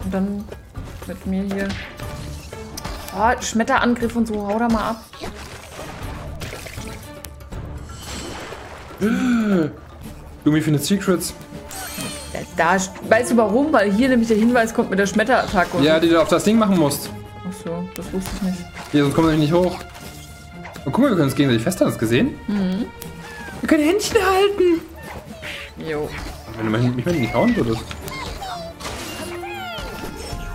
Und dann mit mir hier. Oh, Schmetterangriff und so, hau da mal ab. Gumi findet Secrets. Da, weißt du warum? Weil hier nämlich der Hinweis kommt mit der Schmetterattacke. Ja, die du auf das Ding machen musst. Achso, das wusste ich nicht. Ja, sonst kommen wir nämlich nicht hoch. Und guck mal, wir können uns gegenseitig festhalten. Hast du gesehen? Mhm. Wir können Händchen halten. Jo. Wenn du mich nicht hauen würdest.